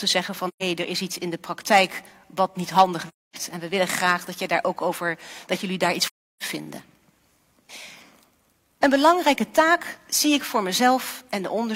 te zeggen van hey, er is iets in de praktijk wat niet handig werkt. En we willen graag dat, je daar ook over, dat jullie daar iets uitvinden. Een belangrijke taak zie ik voor mezelf en de,